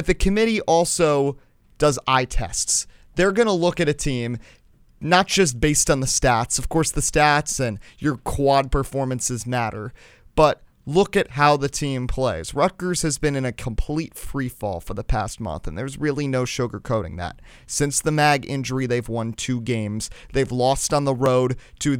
the committee also does eye tests. They're going to look at a team not just based on the stats. Of course, the stats and your quad performances matter, but look at how the team plays. Rutgers has been in a complete free fall for the past month, and there's really no sugarcoating that. Since the MAG injury, they've won two games. They've lost on the road to